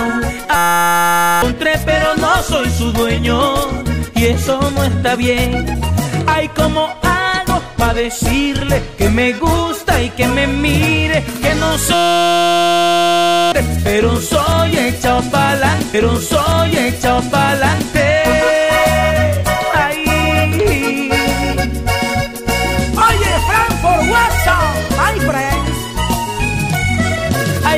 encontré, pero no soy su dueño. Y eso no está bien. Ay, como hago para decirle que me gusta y que me mire? Que no soy pero soy echado para adelante.